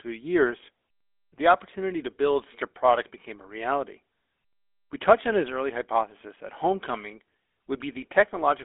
few years, the opportunity to build such a product became a reality. We touched on his early hypothesis that homecoming would be the technological